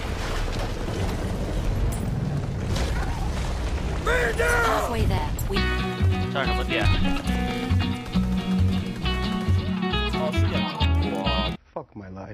Halfway there. We. Sorry, I'm looking oh, Fuck my life.